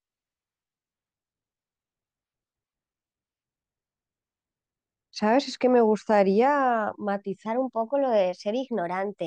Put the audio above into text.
Sabes, es que me gustaría matizar un poco lo de ser ignorante,